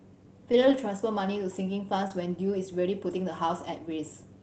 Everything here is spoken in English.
failure to transfer money to sinking funds when due is really putting the house at risk